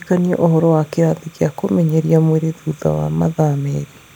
ũndirikanie ũhoro wa kĩrathi kĩa kũmenyeria mwĩrĩ thutha wa mathaa merĩ?